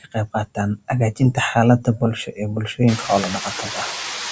ka qaybqaataan hagaajinta xaaladda bulsho ee bulshooyinka xoolo-dhaqatada ah.